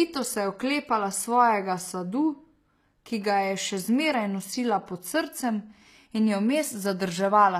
se je oklepala svojega sadu, ki ga je še zmeraj nosila pod srcem, in je vmes zadrževala